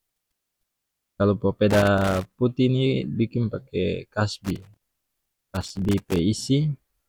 kalu kopeda putih ni biking pake kasbi kasbi pe isi